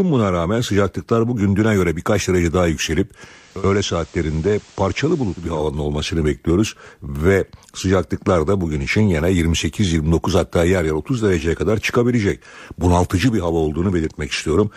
buna rağmen sıcaklıklar bugün düne göre birkaç derece daha yükselip öğle saatlerinde parçalı bulutlu bir havanın olmasını bekliyoruz ve sıcaklıklar da bugün için yine 28-29 hatta yer yer 30 dereceye kadar çıkabilecek. Bunaltıcı bir hava olduğunu belirtmek istiyorum